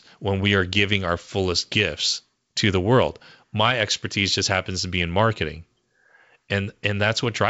when we are giving our fullest gifts to the world. My expertise just happens to be in marketing. And and that's what